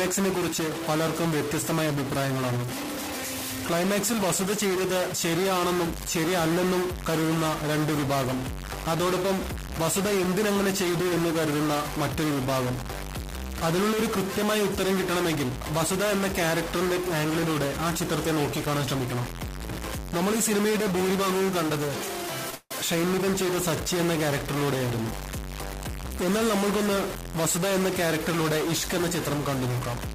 ക്ലൈമാക്സിനെ കുറിച്ച് പലർക്കും വ്യത്യസ്തമായ അഭിപ്രായങ്ങളാണ് ക്ലൈമാക്സിൽ വസുത ചെയ്തത് ശരിയാണെന്നും ശരിയല്ലെന്നും കരുതുന്ന രണ്ട് വിഭാഗം അതോടൊപ്പം വസുത എന്തിനങ്ങനെ ചെയ്തു എന്ന് കരുതുന്ന മറ്റൊരു വിഭാഗം അതിനുള്ളൊരു കൃത്യമായ ഉത്തരം കിട്ടണമെങ്കിൽ വസുത എന്ന ക്യാരക്ടറിന്റെ ആംഗിളിലൂടെ ആ ചിത്രത്തെ നോക്കിക്കാണാൻ ശ്രമിക്കണം നമ്മൾ ഈ സിനിമയുടെ ഭൂരിഭാഗവും കണ്ടത് ഷൈനികം ചെയ്ത സച്ചി എന്ന ക്യാരക്ടറിലൂടെയായിരുന്നു എന്നാൽ നമ്മൾക്കൊന്ന് വസുധ എന്ന ക്യാരക്ടറിലൂടെ ഇഷ്ക് എന്ന ചിത്രം കണ്ടു നോക്കാം